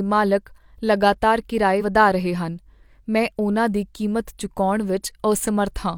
ਮਾਲਕ ਲਗਾਤਾਰ ਕਿਰਾਏ ਵਧਾ ਰਹੇ ਹਨ, ਮੈਂ ਉਨ੍ਹਾਂ ਦੀ ਕੀਮਤ ਚੁਕਾਉਣ ਵਿੱਚ ਅਸਮਰੱਥ ਹਾਂ।